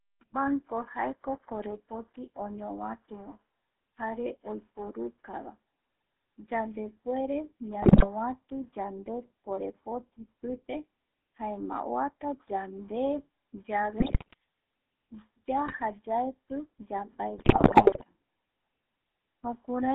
Kua banco jaeko korepoti oñovatu jare oiporukava yandepuere ñañovatu yande korepoti pipe jaema oata yande, yave yaja yaeki yambaegua vaera jukurai